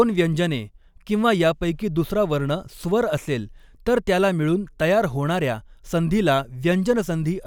दोन व्यंजने किंवा यापैकी दुसरा वर्ण स्वर असेल तर त्याला मिळून तयार होणाऱ्या संधीला व्यंजनसंधी